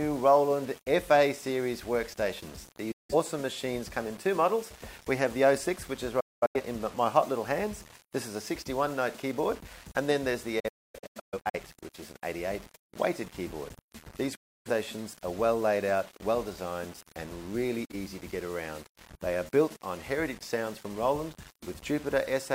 Roland FA series workstations. These awesome machines come in two models. We have the 06, which is right here in my hot little hands. This is a 61 note keyboard. And then there's the FA 08, which is an 88 weighted keyboard. These workstations are well laid out, well designed, and really easy to get around. They are built on heritage sounds from Roland with Jupiter, SH,